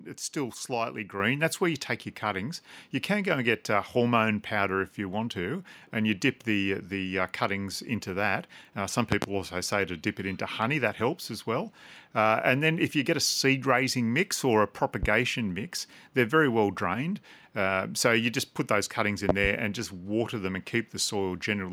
it's still slightly green. That's where you take your cuttings. You can go and get uh, hormone powder if you want to, and you dip the uh, the uh, cuttings into that. Uh, some people also say to dip it into honey. That helps as well. Uh, and then if you get a seed raising mix or a propagation mix, they're very well drained. Uh, so you just put those cuttings in there and just water them and keep the soil generally